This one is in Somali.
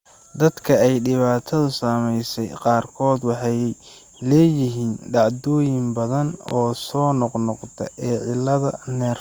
Dadka ay dhibaatadu saameysey qaarkood waxay leeyihiin dhacdooyin badan oo soo noqnoqda ee cilladaha